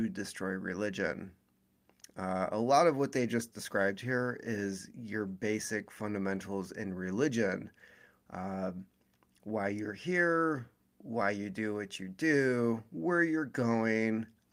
destroy religion. Uh, a lot of what they just described here is your basic fundamentals in religion. Uh, why you're here, why you do what you do, where you're going,